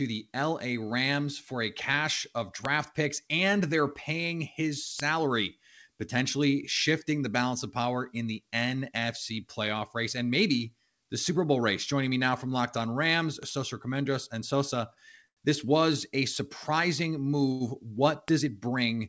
the LA Rams for a cash of draft picks, and they're paying his salary, potentially shifting the balance of power in the NFC playoff race and maybe the Super Bowl race. Joining me now from Locked On Rams, Sosa Comendros and Sosa. This was a surprising move. What does it bring